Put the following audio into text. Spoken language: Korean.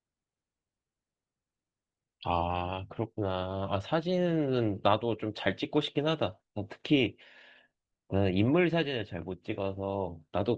아, 그렇구나. 아, 사진은 나도 좀 잘 찍고 싶긴 하다. 난 특히 나는 인물 사진을 잘 못 찍어서 나도